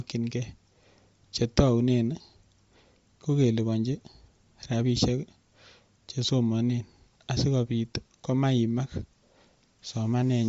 makchingei che taunen ko kelipanchi rapishek che somane asikopit ko ma iimak somanenywa.